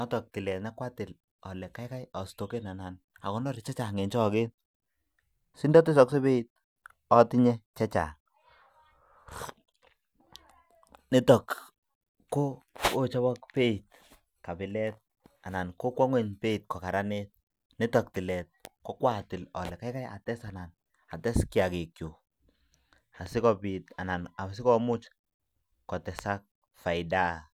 notonntilet nekwatil Kole kaigai astoken anan akonor chechang en chiket sintatesakse Beit atinye chechang niton ko kochabak Beit kabilet anan kokwa kweny Beit kokararanit niton tilet kwatil ale kaigai ates anan ates kiyakigk chuk asikobit anan sikomuch kotesak faida